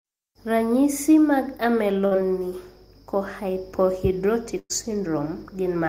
Ranyisi mag Ameloonychohypohidrotic syndrome gin